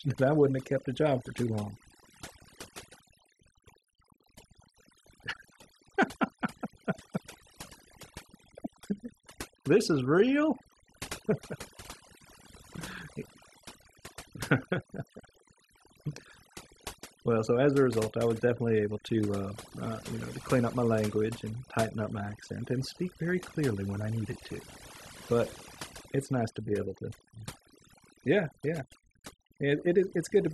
that I wouldn't have kept a job for too long. This is real. Well, so as a result, I was definitely able to, uh, uh, you know, to clean up my language and tighten up my accent and speak very clearly when I needed to. But it's nice to be able to, yeah, yeah, it, it is. It's good to